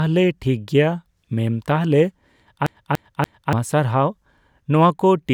ᱛᱟᱦᱞᱮ ᱴᱷᱤᱠᱜᱮᱭᱟ ᱢᱮᱢᱛᱟᱦᱚᱞᱮ ᱟᱭᱢᱟ ᱥᱟᱨᱦᱟᱣ ᱱᱚᱣᱟᱠᱩ